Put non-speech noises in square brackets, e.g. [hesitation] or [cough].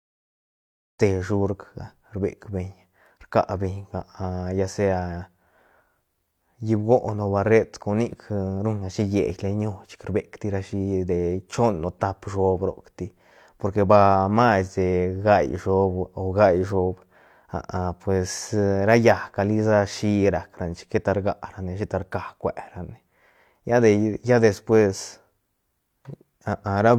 rabeñ shöb cat te shurcga rbec beiñ rcabeñ [hesitation] lla sea llíb goon o barret con nic [hesitation] ruñrashi lleít lenñu chit rbectirashi de chon o tap shöb roc ti porque ba mas de gaí shöb o gaí shöb [hesitation] pues ra llaäcga lisa shii rac rane chic sheta rgarane sheta rca cuerane lla despues [hesitation] ra